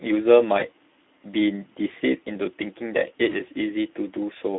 users might be deceived into thinking that IT is easy to do so